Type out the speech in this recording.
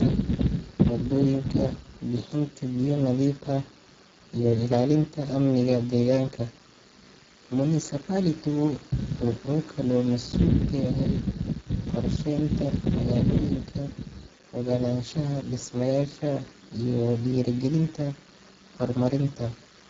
wadooyinka, bixinta biyo nadiif ah, iyo ilaalinta amniga deegaanka. Municipality-gu wuxuu kaloo mas’uul ka yahay qorsheynta magaalooyinka, oggolaanshaha dhismayaasha, iyo dhiirrigelinta horumarinta